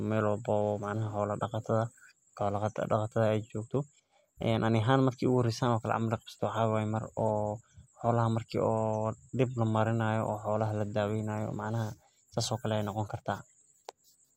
anigaa marki aan dib marinayo ayan san sameyni jire.